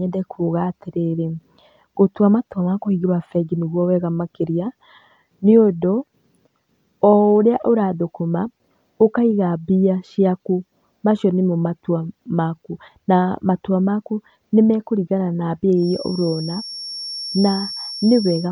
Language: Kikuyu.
nyende kuuga atĩrĩrĩ, gũtua matua ma kũhingũra bengi nĩguo wega makĩria nĩũndũ oo ũrĩa ũrathũkũma ũkaiga mbia ciaku, macio nĩmo matua maku na matua maku nĩ mekũringana na mbia irĩa ũrona na nĩwega